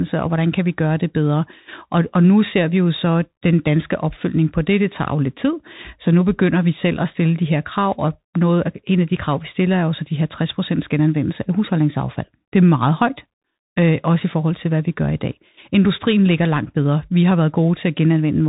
og hvordan kan vi gøre det bedre. Og, og nu ser vi jo så den danske opfølgning på det. Det tager jo lidt tid, så nu begynder vi selv at stille de her krav, og noget, en af de krav, vi stiller, er jo så de her 60% genanvendelse af husholdningsaffald. Det er meget højt, øh, også i forhold til, hvad vi gør i dag. Industrien ligger langt bedre. Vi har været gode til at genanvende